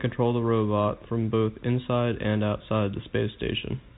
control the robot from both inside and outside the space station.